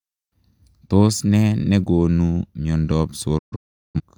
Tos nee negonuu miondop soromok?